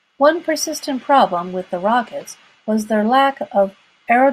One persistent problem with the rockets was their lack of